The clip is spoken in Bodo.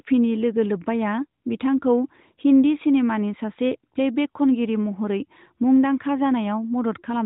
रफीनि लोगोलोब्बाया बिथांखौ हिंदी सिनेमानि सासे प्लेबेक खनगिरि महरै मुंदांखा जानायाव मदद